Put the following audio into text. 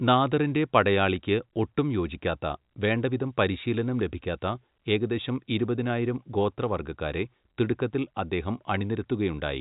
നാദറിന്റെ പടയാളിക്ക് ഒട്ടും യോജിക്കാത്ത, വേണ്ടവിധം പരിശീലനം ലഭിക്കാത്ത ഏകദേശം ഇരുപതിനായിരം ഗോത്ര വർഗ്ഗക്കാരെ, തിടുക്കത്തിൽ അദ്ദേഹം അണിനിരത്തുകയുണ്ടായി.